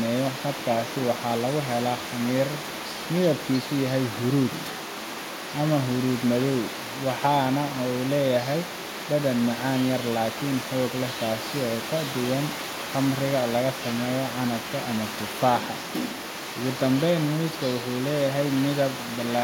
dhammeeyo habkaas waxaa laga helaa khamri midabkiisu yahay huruud ama huruud-madow waxaana uu leeyahay dhadhan macaan-yar laakiin xoog leh taas oo ka duwan khamriga laga sameeyo canabka ama tufaaxa ugu dambayn muuska wuxuu yahay mid si ballaaran